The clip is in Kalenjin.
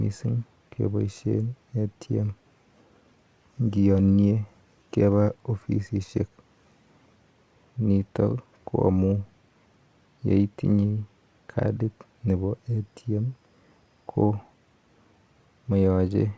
missing' keboishen ATM ingiyonien keba ofisishek nito ko amun yeitinye katit nebo ATM komoyoche